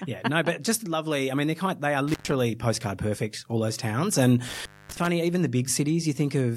yeah, no, but just lovely. I mean, they're kind, they are literally postcard perfect, all those towns. And funny, even the big cities, you think of